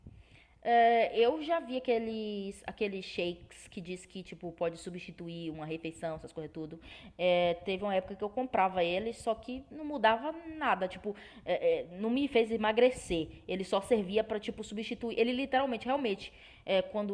É, eu já vi aqueles, aqueles shakes que diz que, tipo, pode substituir uma refeição, essas coisas tudo. É, teve uma época que eu comprava ele, só que não mudava nada, tipo, é, é, não me fez emagrecer. Ele só servia pra, tipo, substituir. Ele literalmente, realmente, é, quando